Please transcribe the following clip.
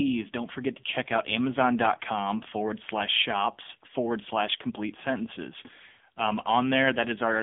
please don't forget to check out amazon.com forward slash shops forward slash complete sentences. Um, on there, that is our